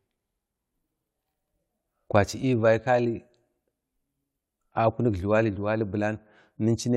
kwachi ni vaikwali jlwali, jliwali bilan achi be